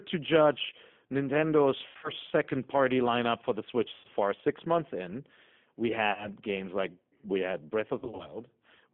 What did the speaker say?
to judge Nintendo's first second party lineup for the Switch so far, six months in, we had games like we had Breath of the Wild,